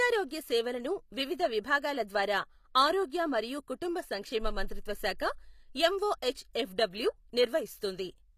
ప్రజారోగ్య సేవలను వివిధ విభాగాల ద్వారా ఆరోగ్య మరియు కుటుంబ సంక్షేమ మంత్రిత్వ శాఖ, ఎంఓఎచ్ఎఫ్డబ్ల్యూ నిర్వహిస్తుంది.